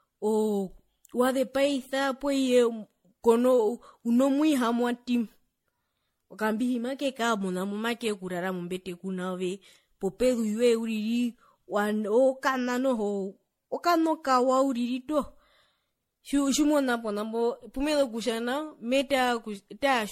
wazepaisa poo iye konoo uno mwihamwatima okambihi makekaa monamo makekurara mombete kunaove popezu yoye uriri oo okana noho okana okawa uriri toho tjiu tjimona pona mbo tjimezu kutjanao metaa kutja taa